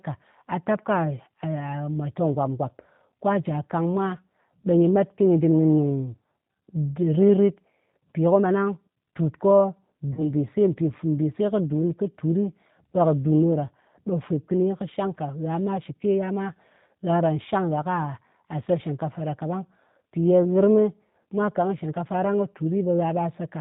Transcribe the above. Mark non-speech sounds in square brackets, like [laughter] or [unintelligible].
ka. A tap ka, yi [hesitation] mwa tong ngwàb-ngwàb. Kwa jà kang mwa, ɓe nyɨ met ko nyɨ dɨm nyɨ nùng ririt. Mpì ko mantang tùt ko mbìse, mpì [unintelligible] mbìse kɨ dun, kɨ tut ɗɨ ɓe kɨ dùn ɗo ɗa. Ɓe fwep kɨnɨ kɨ shang ka. Gha ma shɨke gha ma gha karan shang gha ka se shɨngkafa ɗa kaɓang. Mpì ye ghɨrmɨ, mwa kang kɨ shingkafa ɗang kɨ tut ɗɨ ɓe gha ba se ka.